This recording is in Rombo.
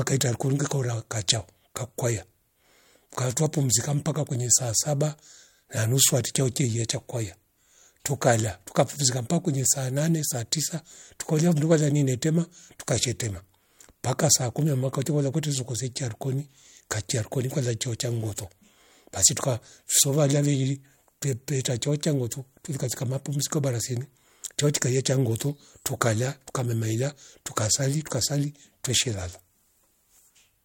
kaita rungku nguku kora wakachao kakuwaya ukaatua pumzi kampaka kwenye saa saba na nusu atitichwa cheliyeta kwaya tukala tukapumzika mpka kwenye saa nane saa tisa tukaulia mvundu kwanza nyenetema tukachetema mpaka saa kumi amnwa kwati wale kweti zukuzichia rikoni kachia rikoni kwanza cho changoto basi tuka fzova lia virir twe- twetacha ngoto twivi katika mapumziko barazeni chochika yeta ngoto tukala tukamem maila tukasali tukasali tweshilala